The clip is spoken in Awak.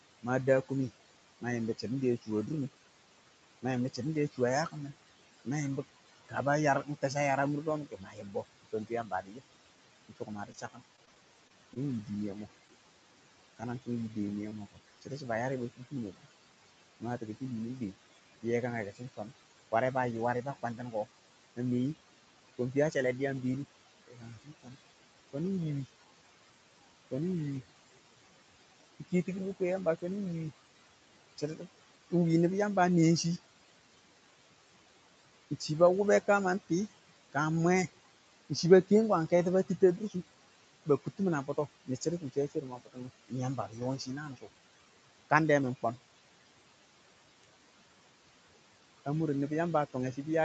mə də kumɪ ma yɪmbʊr shɪdən də ə shʊ ə dʊrmɪn, mə yɪmbɔ shɪdɪn də ə shʊ ə yəkɔn mɪn, ma yɪmba ɪng kə bə yər ɪng tɔshɔ ə yəər ə mʊr lɔɔ mʊ bʊ ɪng mə ɪng bɔ, ɪng fənkʊwɪ ɪng yəmba dɪ yɪm, ɪng shɔ, kʊmə dɪ chəkkɪm mɪn wɪɪn dɪn yɛ mɔ, kana shɔ ɪng wɪɪ dɪ yɛ mɔ kɔ shɪdo shʊ ba yarrɛ ba shʊtɪm mɪn a dʊr,bɪ nwətɔ kʊ shɪn nɪnɪ ɪng bɛɛn təbbɪ yɛkən-yɛkə kʊ shɪn chɔni, warɛ bə yɪ wərɪ ba kwəntɪn kɔ ə mɛyɪ, kʊn fɪ a shɛlɛ dɪya ɪng bɛɛn nɪ, yɛkangɛ shɪn chɔni, chɔnɪ, ɪng wɪwɪ bɪke tɪkɪr bɪ kwɛtɪn yəmbə, chʊnɪ ɪng wɪwɪ shɪdo ɪng wɪɪn nɪbɪ ɪng yəmbə ə nɛɛn shɪ ɪng shɪ bə wʊbbɛ kə mang tɪ kə ɪng mwɛ shɪ bə kɛn wən kɛtɔ bə tɪtə ə dʊrshɪn ɪng bə kuttɪ mɪn ə botto dɪ shɪdo shɛ a sharɪm ə bʊttʊmɪn ɪng yəmbə dɪ yɔ shɪ nəən shʊ, kəndɛ mɪn kwən ə mʊrɪn nɪbɪ yəmbə ə tʊngɛ shɪ bɪyə